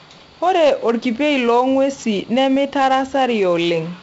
Ore Olkipei loo ng'wesi nemeitarasario oleng'.